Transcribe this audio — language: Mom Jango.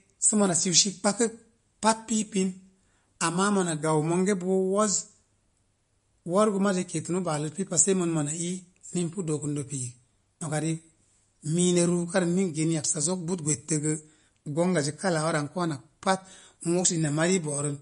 sə mona siu sipkpa kək pat pii pin. Amma mona gau monge boo wo̱z, wo̱ru gə maza i keetənu baaləz pii pa sei mon mona ii nin pu dookəndə piik. Noka riik, miinə ruukarə ni n geen yaksa zok but gwettə gə, gongazi kala ara n ko̱o̱nak pat, n oks ina marii bo̱'rən,